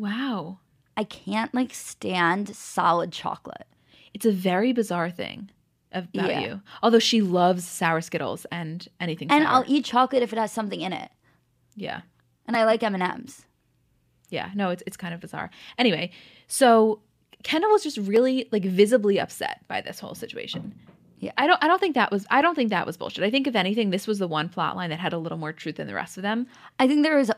Wow. I can't like stand solid chocolate. It's a very bizarre thing about yeah. you. Although she loves sour Skittles and anything. And sour. I'll eat chocolate if it has something in it. Yeah. And I like M and M's. Yeah. No, it's it's kind of bizarre. Anyway, so Kendall was just really like visibly upset by this whole situation. Yeah, I don't. I don't think that was. I don't think that was bullshit. I think if anything, this was the one plot line that had a little more truth than the rest of them. I think there was